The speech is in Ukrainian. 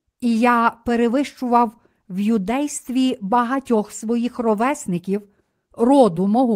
і я перевищував в юдействі багатьох своїх ровесників, роду мого,